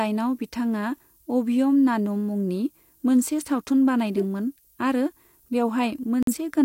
दाइन आव बिथाङा 'अभियम नानुम' मुंनि मोनसे सावथुन बानायदोंमोन आरो बेवहाय मोनसे